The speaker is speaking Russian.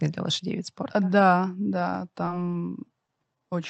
для лошадей вид спорта. Да, да, там очень